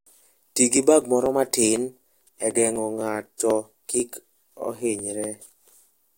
Ti gi bag moro matin e geng'o ng'ato kik ohinyre.